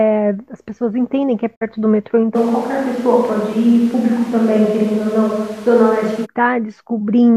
é, as pessoas entendem que é perto do metrô, então qualquer pessoa pode ir, público também, querendo ou não, Zona Leste que está descobrindo